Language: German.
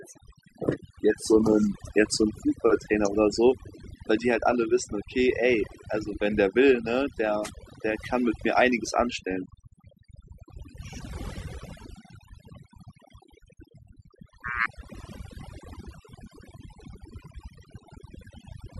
jetzt so ein, jetzt so ein Fußballtrainer oder so, weil die halt alle wissen, okay, ey, also wenn der will, ne, der, der kann mit mir einiges anstellen.